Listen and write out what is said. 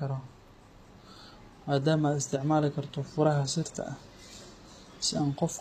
karo, maadaama aad isticmaali karto furaha sirta ah si aan qof